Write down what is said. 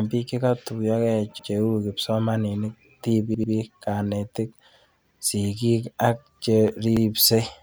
eng'pik che ka tuyokei cheu kipsomanik, tipik, kanetik , sig'ik ak che ripsei